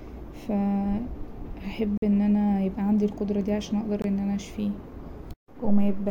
فا هحب ان يبقى عندي القدرة دي عشان اقدر ان انا اشفيه وميتبهدلش